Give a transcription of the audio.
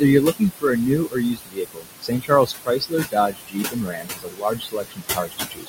you're looking for a new or used vehicle, St. Charles Chrysler, Dodge, Jeep, and Ram has a large selection of cars to choose